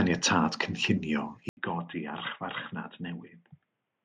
caniatâd cynllunio i godi archfarchnad newydd.